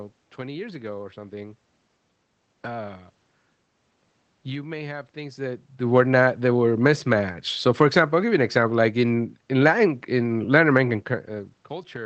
know, 20 years ago or something, uh, you may have things that were not that were mismatched. So, for example, I'll give you an example. Like in in Latin in Latin American uh, culture,